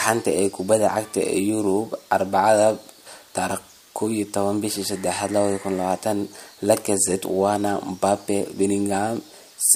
xanta kubada cagta Yurub Arbacada 11.03.2020: Lacazette, Werner, Mbappe, Bellingham,